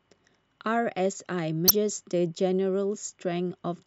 R S I measures the general strength of